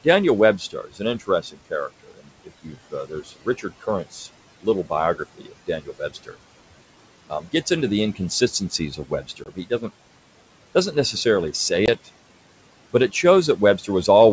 Daniel Webster is an interesting character, and if you've uh, there's Richard Current's little biography of Daniel Webster um, gets into the inconsistencies of Webster, but he doesn't doesn't necessarily say it, but it shows that Webster was